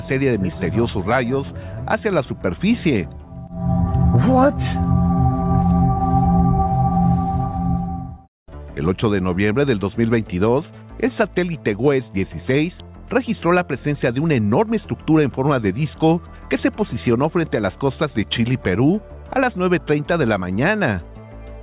serie de misteriosos rayos hacia la superficie. El 8 de noviembre del 2022, el satélite WES 16 registró la presencia de una enorme estructura en forma de disco que se posicionó frente a las costas de Chile y Perú a las 9.30 de la mañana.